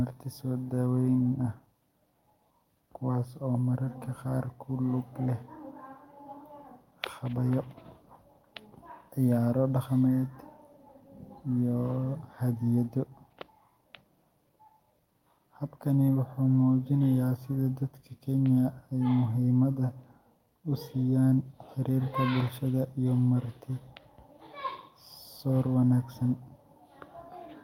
marti soo dhaweyn ah, kuwaas oo mararka qaar ku lug leh gabayo, ciyaaro dhaqameed, iyo hadiyado. Habkani wuxuu muujinayaa sida dadka Kenya ay muhiimadda u siiyaan xiriirka bulshada iyo marti soor wanaagsan.